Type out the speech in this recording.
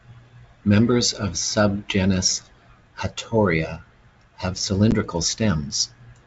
Members of subgenus "Hatiora" have cylindrical stems.